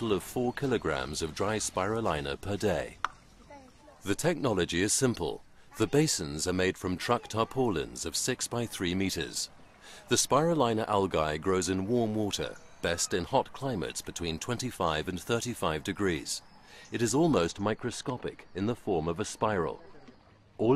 of 4 kilograms of dry spirulina per day. The technology is simple. The basins are made from truck tarpaulins of 6 by 3 meters. The spirulina algae grows in warm water, best in hot climates between 25 and 35 degrees. It is almost microscopic in the form of a spiral. All